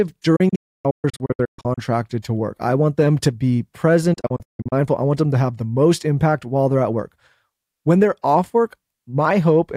during the hours where they're contracted to work. I want them to be present. I want them to be mindful. I want them to have the most impact while they're at work. When they're off work, my hope